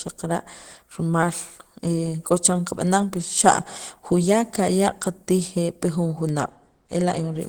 xaqara' rimal k'o chiran qaqanan xa' juyak ka'yak katij pi jun junaab'.